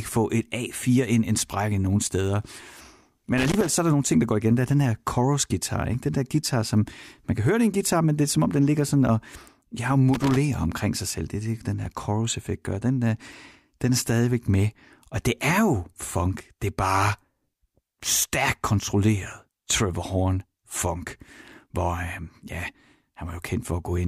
ikke få et A4 ind, en sprække nogen steder. Men alligevel så er der nogle ting, der går igen. Der er den her chorus guitar, ikke? den der guitar, som man kan høre, det er en guitar, men det er som om, den ligger sådan og ja, modulerer omkring sig selv. Det er det, den her chorus-effekt gør. Den, der, øh, den er stadigvæk med. Og det er jo funk. Det er bare stærkt kontrolleret Trevor Horn funk, hvor øh, ja, han var jo kendt for at gå ind